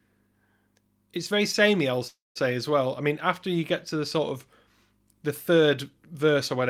It's very samey, I'll say as well. I mean, after you get to the sort of the third verse or